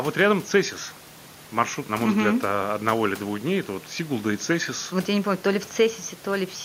вот рядом Цесис. Маршрут, на мой угу. взгляд, а, одного или двух дней. Это вот Сигулда и Цесис. Вот я не помню, то ли в Цесисе, то ли в